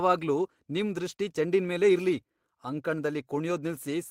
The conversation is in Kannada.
ಯಾವಾಗ್ಲೂ ನಿಮ್ ದೃಷ್ಟಿ ಚೆಂಡಿನ್ಮೇಲೇ ಇರ್ಲಿ! ಅಂಕಣ್ದಲ್ಲಿ ಕುಣ್ಯೋದ್ ನಿಲ್ಸಿ